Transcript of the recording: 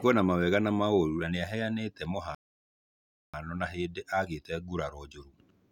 kwĩna mawega na maũru na nĩaheanĩte mũhano wa hĩndĩ agĩte nguraro njũru.